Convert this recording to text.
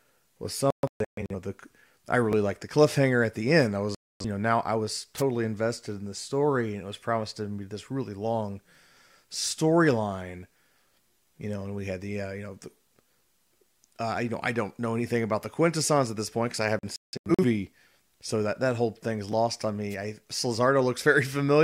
was something. And, you know, the I really liked the cliffhanger at the end. I was, you know, now I was totally invested in the story and it was promised to be this really long storyline, you know, and we had the, uh, you know, the, uh, you know, I don't know anything about the quintessons at this point because I haven't seen the movie. So that, that whole thing's lost on me. I Slizardo looks very familiar.